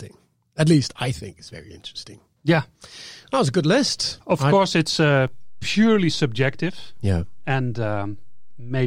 At least I think it's very interesting. Yeah. That was a good list. Of I course, it's uh, purely subjective. Yeah. And um, maybe